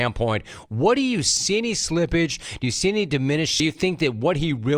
standpoint, what do you see? see any slippage? Do you see any diminished do you think that what he really